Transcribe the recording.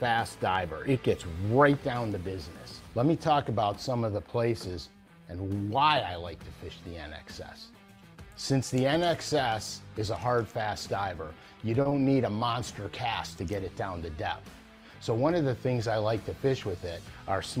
fast diver. It gets right down to business. Let me talk about some of the places and why I like to fish the NXS. Since the NXS is a hard, fast diver, you don't need a monster cast to get it down to depth. So one of the things I like to fish with it are